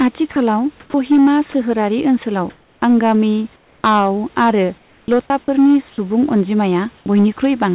आथिखालाव क'हिमा सोहोरारि ओनसोलाव आंगामि, आव आरो लटाफोरनि सुबुं अनजिमाया बयनिख्रुइ